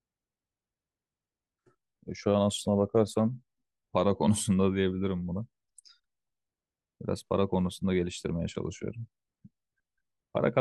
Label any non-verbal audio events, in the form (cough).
E şu an aslına bakarsan para konusunda (laughs) diyebilirim buna. Biraz para konusunda geliştirmeye çalışıyorum. Para